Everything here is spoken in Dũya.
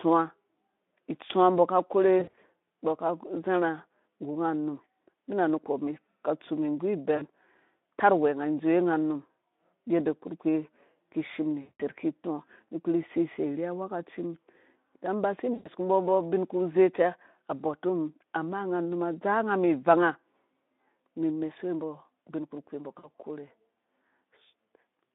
itsuwa mbɔ ka korhe mbɔ ka zharha nggu nga num bi nu kpɔ ka tsu mum igu ibɛn tarh uwɛ ha dzowe nga num yadda kpurkpii ki shim ni itserh ki tɔɔ mum kpurhi sei sei rhi awekaci mum idan basi mesuku mbɔ ubin ku ze cɛ tɔ a bɔr tu mum amma nga num a dzaa nga mum ivang mi fmesuwe mbɔ ubin kpurkpii mbo ka korhe